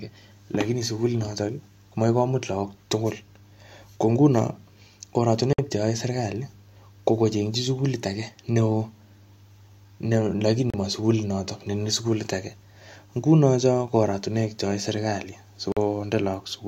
lakini sukulinotok ii makoi komut lagok tugul, ko nguno oratinwek che yoe serikali ko kochengchi sukulit ake ne oo lakini ma sukulinoto ne sukulit ake, nguno cho ko oratinwek che yoe serikali si konde lagok sukulit